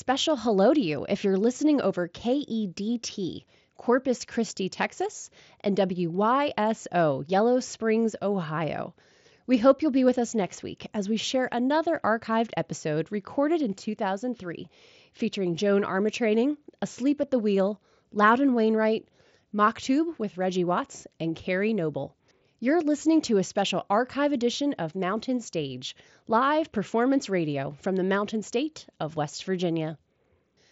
special hello to you if you're listening over KEDT. Corpus Christi, Texas, and WYSO, Yellow Springs, Ohio. We hope you'll be with us next week as we share another archived episode recorded in 2003 featuring Joan Armatrading, Asleep at the Wheel, Loudon Wainwright, Maktub with Reggie Watts, and Carrie Noble. You're listening to a special archive edition of Mountain Stage, live performance radio from the mountain state of West Virginia.